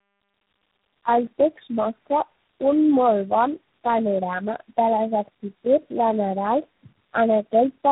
El text mostra un molt bon panorama de les actituds generals en aquell